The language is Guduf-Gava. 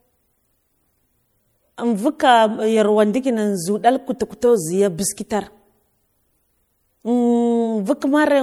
vuk yarwa ndikina zhu ɗal kuto kuto zhiya biskitar vuk mare